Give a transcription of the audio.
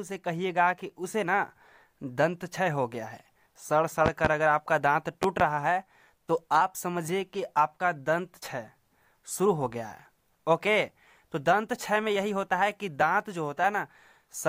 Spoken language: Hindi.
उसे कहिएगा कि उसे ना दंत छय हो गया है सड़ सड़ कर अगर आपका दांत टूट रहा है तो आप समझिए कि आपका दंत छय शुरू हो गया है ओके तो दंत क्षय में यही होता है कि दांत जो होता है ना